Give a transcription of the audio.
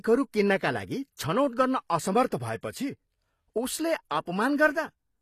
बाइकहरू किन्नाका लागि छनौट गर्न असमर्थ भएपछि उसले अपमान गर्दा